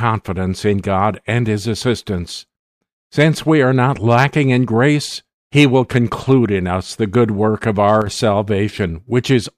confidence in God and His assistance. Since we are not lacking in grace, He will conclude in us the good work of our salvation, which is